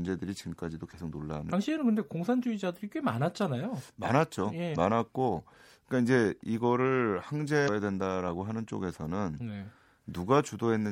문제들이 지금까지도 계속 논란을 당시에는 근데 공산주의자들이 꽤 많았잖아요. 많았죠. 예. 많았고, 그러니까 이제 이거를 항쟁으로 불러야 된다라고 하는 쪽에서는 네. 누가 주도했느냐가